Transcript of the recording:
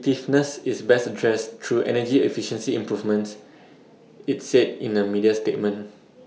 is best addressed through energy efficiency improvements IT said in A media statement